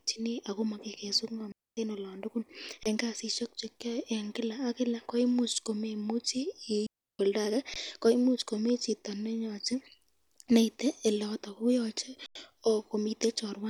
ako makikesu ngomnat eng olon tukul eng kasisyek chekyoe eng Kila ak Kila, koimuch komemuchi iityi oldage konyalu komi chito neite oloton , koyache komiten